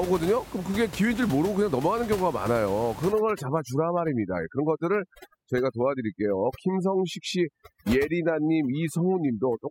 나오거든요. 그럼 그게 기회인 줄 모르고 그냥 넘어가는 경우가 많아요. 그런 걸 잡아주라 말입니다. 예, 그런 것들을 저희가 도와드릴게요. 김성식 씨, 예리나님, 이성우님도